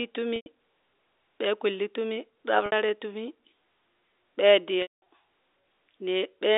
tumi, Ɓee kwinli tumi, Raɓraree tumi, Ɓee diya, ne Ɓee